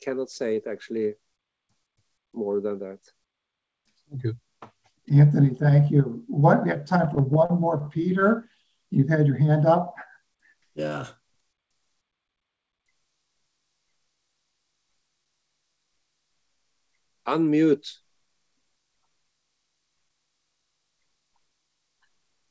cannot say it actually more than that. Thank you. Anthony, thank you. What we have time for one more, Peter. You've had your hand up. Yeah. Unmute.